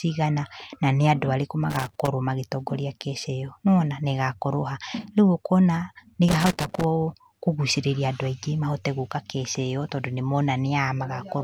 cigana, na nĩ andũ arĩkũ magakowro magĩtongoroa keca ĩyo, nĩwona negakorwo ha, rĩu ũkona, nĩahota kũ, kũgucĩrĩria andũ aingĩ mahote gũka keca ĩyo tondũ nĩmona nĩa magakorwo